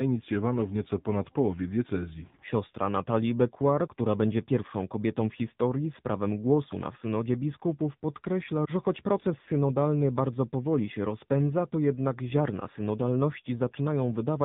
zainicjowano w nieco ponad połowie diecezji. Siostra Natalii Bekuar, która będzie pierwszą kobietą w historii z prawem głosu na synodzie biskupów, podkreśla, że choć proces synodalny bardzo powoli się rozpędza, to jednak ziarna synodalności zaczynają wydawać